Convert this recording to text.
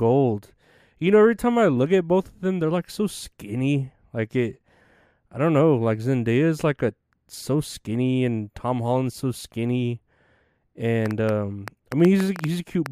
gold. You know, every time I look at both of them, they're like so skinny. Like it, I don't know. Like Zendaya is like a so skinny, and Tom Holland's so skinny. And um, I mean, he's he's a cute